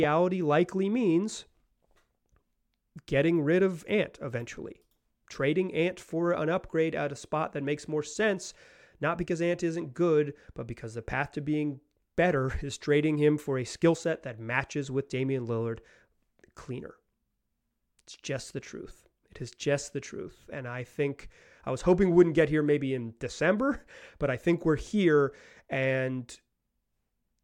reality likely means getting rid of Ant eventually, trading Ant for an upgrade at a spot that makes more sense. Not because Ant isn't good, but because the path to being better is trading him for a skill set that matches with Damian Lillard cleaner. It's just the truth. It is just the truth. And I think I was hoping we wouldn't get here maybe in December, but I think we're here. And